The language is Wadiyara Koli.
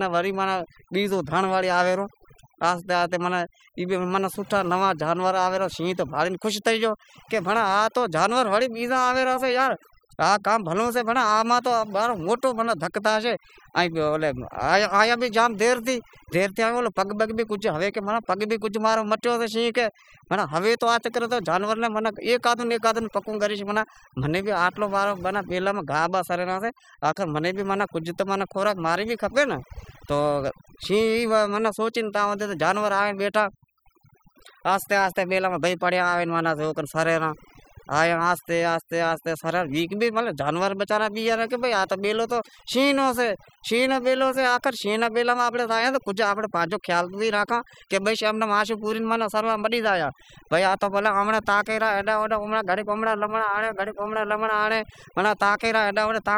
تو بیزو دہنڑ آوی ارہو، آہستے آہستے ماناں سوٹھا نواں جانور آویں ارہا، شینہں تو بھانڑے خوش تھئی گیو کہ بھینڑاں جانور تو بیزا آوے رہیاسیں یار۔ آز تو کام بھلو سے، آز تو موٹو دھک تھئی زاشے، ام آیو بھی کجھ دیر سیں ان پگ بگ بھی کجھ مٹیو سئے شینہں کہے ہوے تو جانور نوں ہیک آدہو ناں ہیک آدہو پکو گریش مے ناں بھی آٹلو باٹلو، ماناں بیلے ماہ گاہ سرے رہاسیں منیں بھی کجھ تو خوراک ماں ری بھی کھپے ناں، تو شینہں ایئں سوچے تاں جانور آئیں ناں بیٹھا آہستے آہستے بئی بیلاں ماں پڑیا آوے کہ سرے رہاں آیا آہستے آہستے سریں پیا ان جانور تو وچارا بیہے رہیا کہ یار بیلو تو شینہں رو سئے، شینہں رو سے تو شینہں رے بیلاں ماہ زایا تو کجھ پانجو خیال بھی راکھاں زے بھئی آمڑے تاکیں رہاں ایڈاں اوڈاںلوننڑا بونڑا ہنڑیا ماناں یڈاں اوڈاں